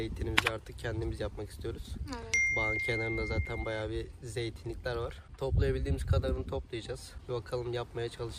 zeytinimizi artık kendimiz yapmak istiyoruz. Evet. Bağın kenarında zaten bayağı bir zeytinlikler var. Toplayabildiğimiz kadarını toplayacağız. Bir bakalım yapmaya